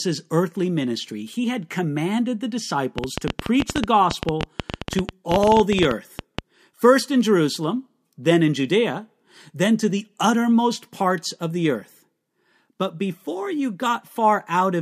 earthly ministry, he had commanded the disciples to preach the gospel to all the earth, first in Jerusalem, then in Judea, then to the uttermost parts of the earth. But before you got far out of